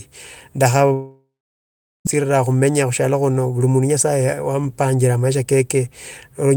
ndakhabobala nochirita khumenya mshialo mno muli mundu nyasaye yampangilia maisha keke onyola